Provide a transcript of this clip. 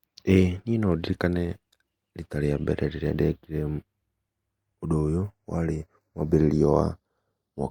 ĩ niĩ no ndirikane rĩta rĩa mbere ndekire ũndũ ũyũ, warĩ mwambĩrĩrio wa mwaka